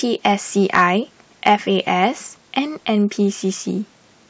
T S C I F A S and N P C C